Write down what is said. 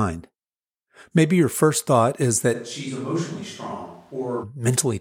mind? Maybe your first thought is that she's emotionally strong or mentally